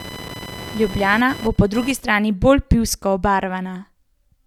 Ljubljana bo po drugi strani bolj pivsko obarvana.